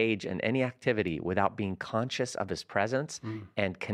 in any activity without being conscious of his presence mm. and